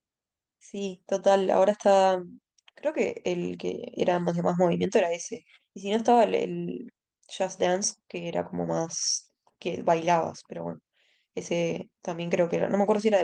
sí, total, ahora está, creo que el que era más de más movimiento era ese. Y si no estaba el, el Just Dance, que era como más, que bailabas, pero bueno, ese también creo que era, no me acuerdo si era de